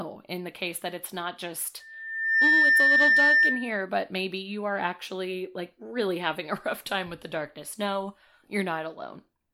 know in the case that it's not just ooh it's a little dark in here but maybe you are actually like really having a rough time with the darkness no you're not alone